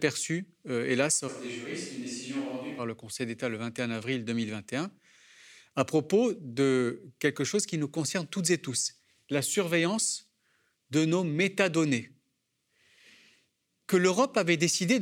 inaperçue, euh, hélas, sauf des juristes, une décision rendue par le Conseil d'État le 21 avril 2021, à propos de quelque chose qui nous concerne toutes et tous, la surveillance de nos métadonnées, que l'Europe avait décidé